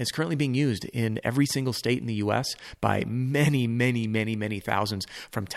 is currently being used in every single state in the US by many many, many, many, many thousands from